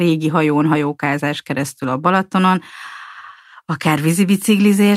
régi hajón hajókázás keresztül a Balatonon, akár vízibiciklizés,